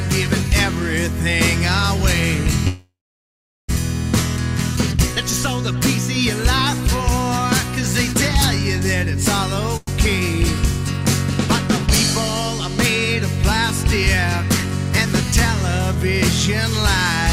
giving everything away. That you sold a piece of your life for, cause they tell you that it's all okay. But the people are made of plastic lies.